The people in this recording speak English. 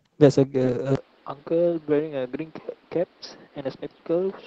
there's like a uncle wearing a green cap and a spectacle